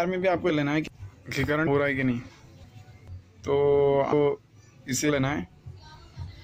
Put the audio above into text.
में भी आपको कर लेना है कि करंट हो रहा है कि नहीं तो इसे लेना है